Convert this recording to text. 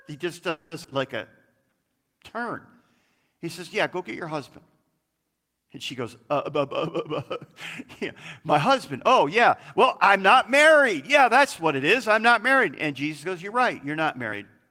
he just does like a turn. He says, Yeah, go get your husband. And she goes, uh, buh, buh, buh, yeah, My husband. Oh, yeah. Well, I'm not married. Yeah, that's what it is. I'm not married. And Jesus goes, You're right. You're not married.